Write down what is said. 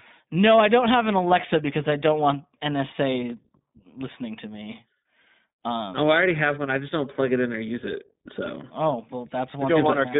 No, I don't have an Alexa because I don't want NSA listening to me. Um, oh, I already have one. I just don't plug it in or use it. So. Oh well, that's one. You don't want our good